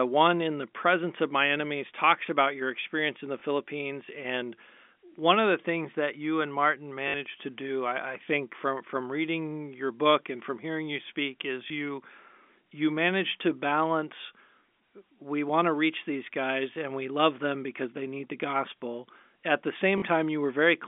one, In the Presence of My Enemies, talks about your experience in the Philippines. And one of the things that you and Martin managed to do, I, I think, from, from reading your book and from hearing you speak, is you, you managed to balance we want to reach these guys and we love them because they need the gospel at the same time, you were very